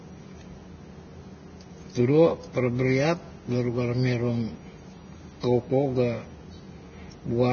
Turo parbiraip tuga tame tog koukou ga uva